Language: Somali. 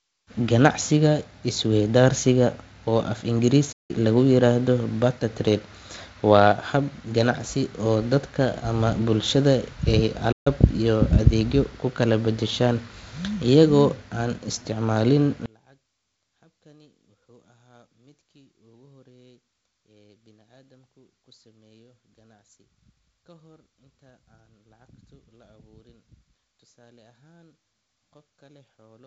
Ganacsiga isweydaarsiga, oo af Ingiriisi lagu yiraahdo barter trade, waa hab ganacsi oo dadka ama bulshada ay alaab iyo adeegyo ku kala beddeshaan iyaga oo aan isticmaalin lacag. Habkani wuxuu ahaa midkii ugu horreeyay ee bini’aadamku ku sameeyo ganacsi ka hor inta aan lacagta la abuurin. Tusaale ahaan, qofka leh xoolo